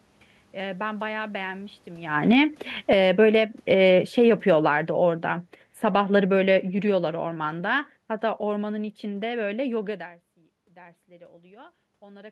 E, ben bayağı beğenmiştim yani. E, böyle e, şey yapıyorlardı orada. Sabahları böyle yürüyorlar ormanda. Hatta ormanın içinde böyle yoga dersi dersleri oluyor. Onlara